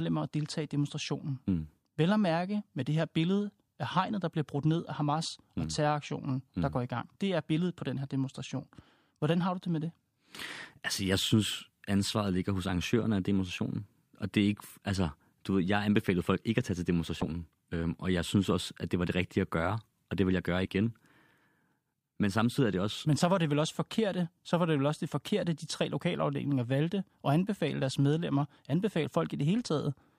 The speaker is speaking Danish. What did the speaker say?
medlemmer at deltage i demonstrationen. Mm. Vel at mærke med det her billede af hegnet, der bliver brudt ned af Hamas mm. og terroraktionen, der mm. går i gang. Det er billedet på den her demonstration. Hvordan har du det med det? Altså, jeg synes, ansvaret ligger hos arrangørerne af demonstrationen. Og det er ikke, altså, du ved, jeg anbefalede folk ikke at tage til demonstrationen. Øhm, og jeg synes også, at det var det rigtige at gøre, og det vil jeg gøre igen. Men samtidig er det også... Men så var det vel også forkerte, så var det vel også det forkerte, de tre lokalafdelinger valgte og anbefale deres medlemmer, anbefale folk i det hele taget